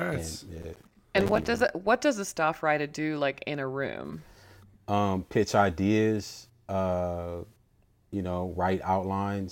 congrats. And, yeah, and what does it, what does a staff writer do like in a room? Um, pitch ideas, uh, you know, write outlines,